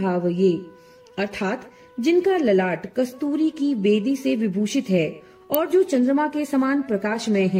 भावये अर्थात जिनका ललाट कस्तूरी की बेदी से विभूषित है और जो चंद्रमा के समान प्रकाश में है